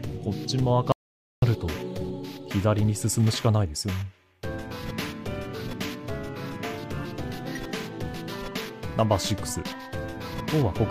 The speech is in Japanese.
こっちも開ると、左に進むしかないですよね。ナンバー6。今日は